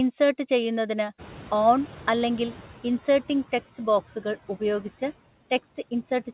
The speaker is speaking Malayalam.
ഇൻസേട്ട് ചെയ്യുന്നതിന് ഓൺ, അല്ലെങ്കിൽ ഇൻസേട്ടിംങ് ടെക്സ്റ്റ് ബോക്സുകൾ, ഉപയോഗിച്ച് ടെക്സ്റ്റ് ഇൻസേട്ട്